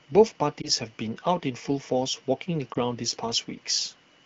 both parties have been out in full force walking the ground these past weeks